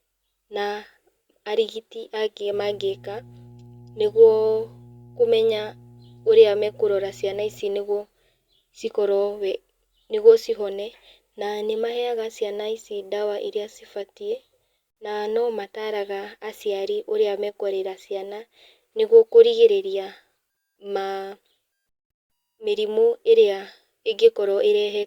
na arigiti angĩ mangĩka nĩguo kũmenya ũrĩa mekũrora ciana ici nĩgwo cikorwo wĩ, nĩguo cihone, na nĩmaheaga ciana ici ndawa iria cibatiĩ, na no mataaraga aciari ũrĩa mekwarĩra ciana nĩguo kũrigĩrĩria ma, mĩrimũ ĩrĩa ĩngĩkorwo ĩrehe,